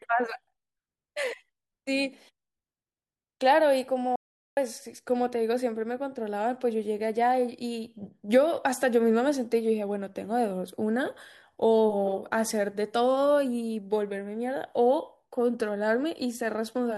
pasa. sí Claro, y como, pues, como te digo, siempre me controlaban, pues yo llegué allá y, y yo, hasta yo misma me senté y yo dije, bueno, tengo de dos, una, o hacer de todo y volverme mierda, o controlarme y ser responsable